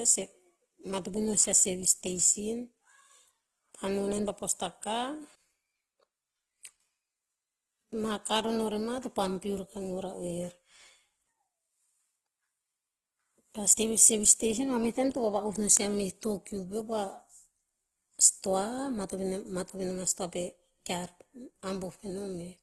sehseh, matopiano seh a service station. Taneo nen postakah, ma ka to nono rer ma, eo to pam piul akah nora oer. Pa teh service station ma meh tem eo to vava'us no sih a meh tokiu peo pa stoa, matopen- matoponem a stoa peh kear ambuh penom veh.